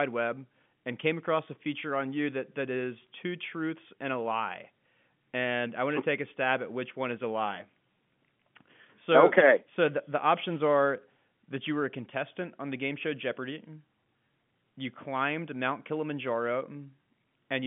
Wide Web and came across a feature on you that, that is two truths and a lie. And I want to take a stab at which one is a lie. So okay. So the, the options are that you were a contestant on the game show Jeopardy, you climbed Mount Kilimanjaro, and